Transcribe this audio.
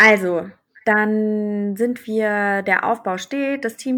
Also, dann sind wir, der Aufbau steht, das Team